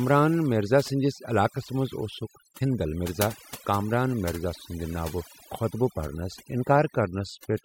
کامران مرزا سٕنٛدِس علاقس منٛز اوسٗكھ ہندل مرزا، کامران مرزا سٕنٛدِ ناوٕ خۄطبہٕ پرنس انكار كرنس پیٹھ